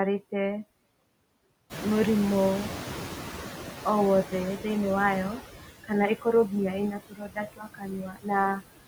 ĩrwarĩte murimũ o wothe thĩiniĩ wayo, kana ĩkorwo ningĩ na tũronda twa kanua, na